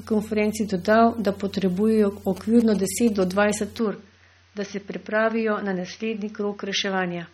konferenci dodal, da potrebujejo okvirno deset do dvajset ur, da se pripravijo na naslednji krog reševanja.